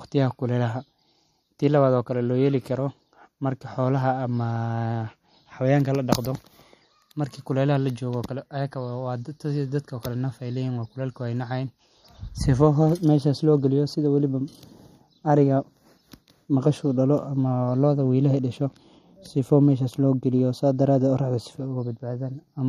marki kulel lajogo iyaga naf ayey leyihin kulel majeclah marki ee dalan ama ee xanun san uihin